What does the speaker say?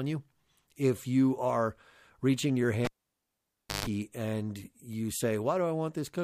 you. If you are reaching your hand cookie and you say, Why do I want this